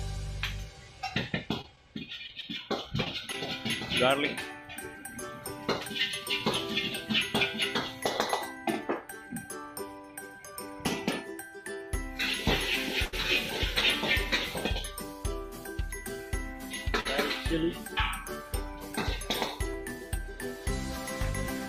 garlic chili